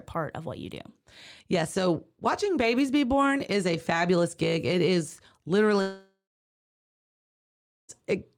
part of what you do? Yeah, so watching babies be born is a fabulous gig. It is literally